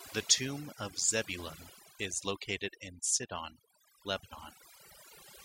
The Tomb of Zebulun is located in Sidon, Lebanon.